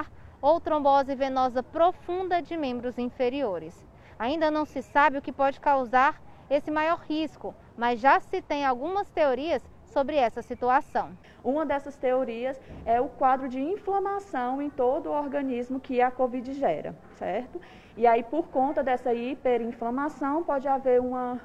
ou trombose venosa profunda de membros inferiores. Ainda não se sabe o que pode causar esse maior risco, mas já se tem algumas teorias sobre essa situação. Uma dessas teorias é o quadro de inflamação em todo o organismo que a Covid gera, certo? E aí, por conta dessa hiperinflamação, pode haver uma,